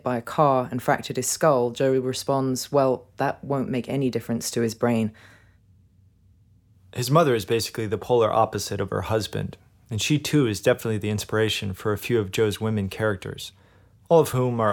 by a car and fractured his skull, Joe responds, Well, that won't make any difference to his brain. His mother is basically the polar opposite of her husband and she too is definitely the inspiration for a few of Joe's women characters, all of whom are